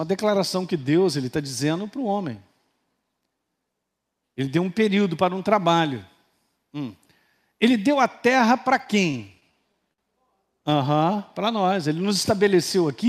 declaração que Deus ele está dizendo para o homem. Ele deu um período para um trabalho. Hum. Ele deu a terra para quem? Uhum, para nós. Ele nos estabeleceu aqui